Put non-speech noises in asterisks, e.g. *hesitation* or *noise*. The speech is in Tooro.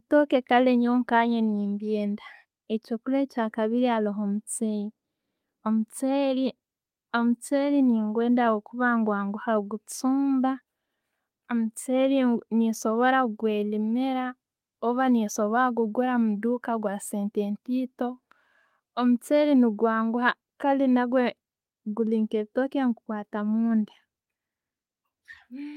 Ebitooke kaale nyowe kanye nembyenda. Ekyo'kulya ekyakabiiri haroho omucheere. Omucheere nengwenda habwokuba negwanguha kuchumba, Omucheri nensobora gwelimira orba nensobora gugura Omuduuka gwasente ntito, omucheere kale *hesitation* negwanguha, guli nke bitooke nagwo gukwata munda.